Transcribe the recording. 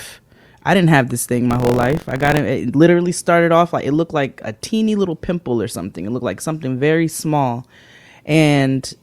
I didn't have this thing my whole life. I got it, it literally started off like it looked like a teeny little pimple or something. It looked like something very small. And